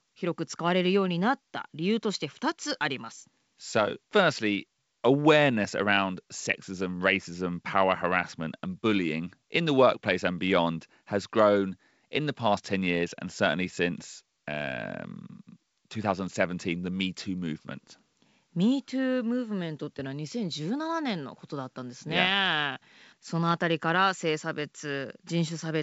広く使われるようになった理由として2つあります So firstly awareness around sexism racism power harassment and bullying in the workplace and beyond has grown in the past 10 years and certainly since um, 2017, the Me Too movement. Me Too movement っていうのは2017年のことだったんですね。Yeah. そのあたりから性差別、人種差